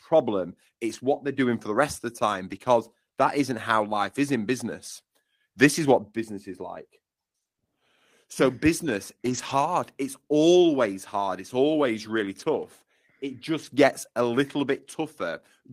problem. It's what they're doing for the rest of the time because that isn't how life is in business. This is what business is like. So hmm. business is hard. It's always hard. It's always really tough it just gets a little bit tougher